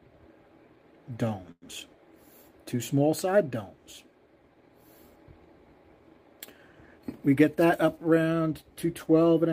domes, two small side domes. We get that up around 212 and a